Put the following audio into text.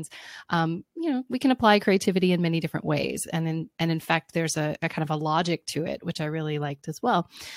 um, you know, we can apply creativity in many different ways. And in, and in fact, there's a, a, kind of a logic to it, which I really liked as well.